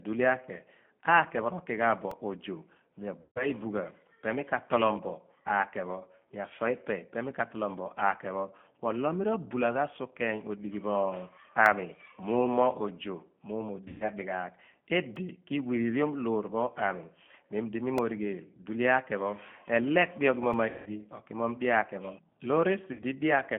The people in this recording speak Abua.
adule ake ake pho rookighaa bo ojo mi a bugha ibugh epe ojo pho ipe mika tolom bo ake pho mea sour ipe ilo mi ka tolom ake pho kudo me ra bula ghan sour keeny odighi pho ami muu mor ojo mumor odighi adi ghaagh kudi ki whiri riom loor pho anni mem di mi ro righeel dule ake pho elo ekpe oghi mom adighi ko ki mom dio akeepho loor esi di dio ake